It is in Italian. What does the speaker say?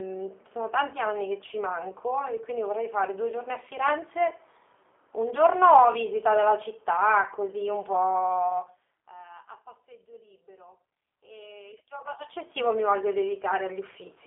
mm, sono tanti anni che ci manco e quindi vorrei fare due giorni a Firenze, un giorno visita della città, così un po' eh, a passeggio libero e il giorno successivo mi voglio dedicare agli Uffizi